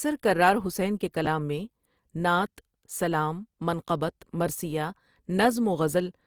کرار حسین کے کلام میں نعت، سلام، منقبت، مرثیہ، نظم و غزل